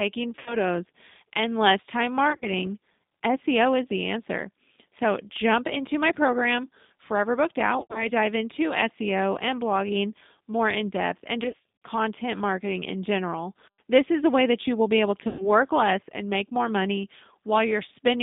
taking photos and less time marketing, SEO is the answer. So jump into my program, Forever Booked Out, where I dive into SEO and blogging more in depth and just content marketing in general this is the way that you will be able to work less and make more money while you're spending